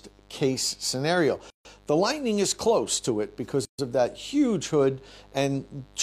case scenario. The Lightning is close to it because of that huge hood and